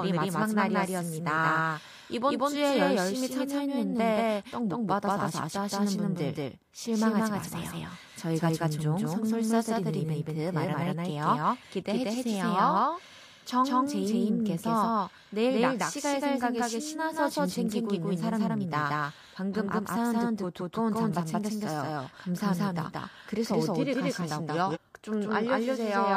오늘이 마지막 날이었습니다. 이번 주에 열심히 참여했는데 떡 못 받아서 아쉽다 하시는 분들 실망하지 마세요. 저희가 종종 선물 써드리는 이벤트 마련할게요. 기대해주세요. 정재임님께서 내일 낚시 갈 생각에 신나서 짐 챙기고 있는 사람입니다. 방금 앞 사연 듣고 두꺼운 잠바 챙겼어요. 감사합니다. 그래서 어디를 가신다고요? 좀 알려주세요.